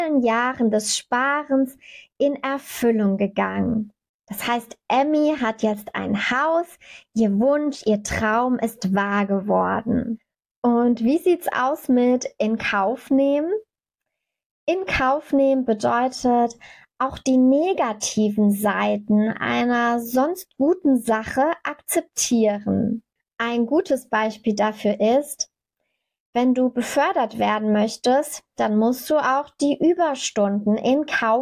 Jahren des Sparens in Erfüllung gegangen. Das heißt, Emmy hat jetzt ein Haus, ihr Wunsch, ihr Traum ist wahr geworden. Und wie sieht's aus mit in Kauf nehmen? In Kauf nehmen bedeutet, auch die negativen Seiten einer sonst guten Sache akzeptieren. Ein gutes Beispiel dafür ist, wenn du befördert werden möchtest, dann musst du auch die Überstunden in Kauf